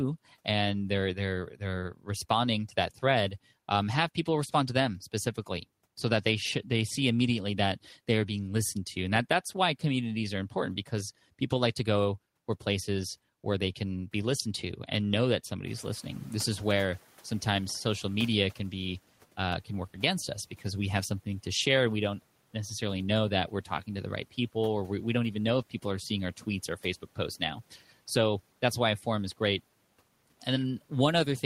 and they're they're they're responding to that thread. Um, have people respond to them specifically so that they sh- they see immediately that they are being listened to, and that that's why communities are important because people like to go where places where they can be listened to and know that somebody's listening. This is where sometimes social media can be uh, can work against us because we have something to share and we don't necessarily know that we're talking to the right people or we, we don't even know if people are seeing our tweets or Facebook posts now. So that's why a forum is great and then one other thing